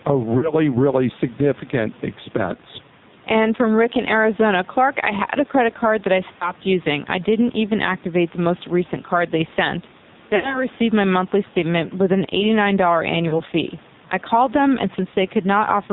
a really, really significant expense. And from Rick in Arizona, Clark, I had a credit card that I stopped using. I didn't even activate the most recent card they sent. Then received my monthly statement with an $89 annual fee. I called them, and since they could not offer